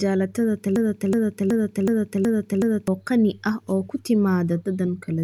jalaatada oo qani ah oo ku timaada dhadhan kala